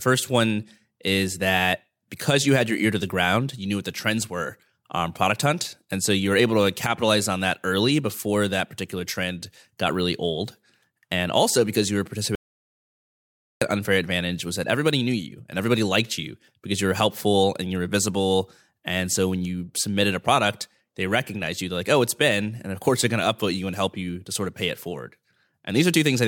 first one is that because you had your ear to the ground, you knew what the trends were on Product Hunt. And so you were able to capitalize on that early before that particular trend got really old. And also because you were participating unfair advantage was that everybody knew you and everybody liked you because you were helpful and you were visible. And so when you submitted a product, they recognized you. They're like, oh, it's Ben. And of course, they're going to upvote you and help you to sort of pay it forward. And these are two things I